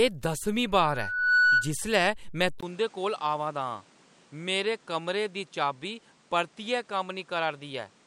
एह् दसमीं बार ऐ जिसलै मैं तुंʼदे कोल आवा ना आं। मेरे कमरे दी चाबी परतियै कम्म नेईं करा 'रदी ऐ।